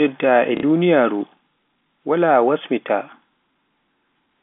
joɗda a duniyaaru waala wasmita,